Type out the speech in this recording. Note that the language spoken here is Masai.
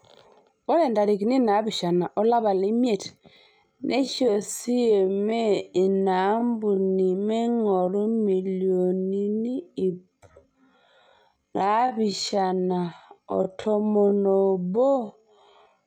Ore ntarikini naapishana olapa le imiet neisho CMA ina ampuni meingorru milioni ip naapishana o tomon o obo